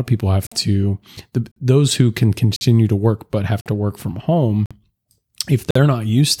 of people have to, the, those who can continue to work but have to work from home, if they're not used